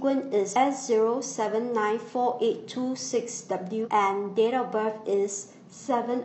IS S Zero seven nine four eight two six W and Date of birth IS seven